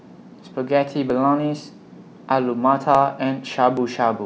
Spaghetti Bolognese Alu Matar and Shabu Shabu